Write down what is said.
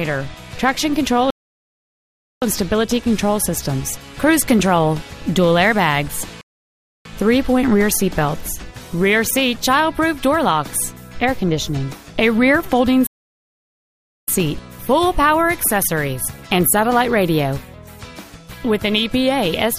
traction control and stability control systems, cruise control, dual airbags, three-point rear seatbelts, rear seat child-proof door locks, air conditioning, a rear folding seat, full power accessories, and satellite radio. With an EPA